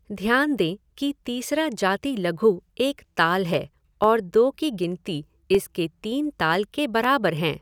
ध्यान दें कि तीसरा जाति लघु एक ताल है और दो की गिनती इसके तीन ताल के बराबर हैं।